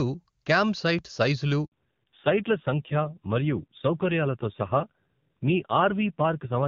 camp site సైజులు, సైట్ల సంఖ్య మరియు సౌకర్యాలతో సహా మీ ఆర్ వి పార్క్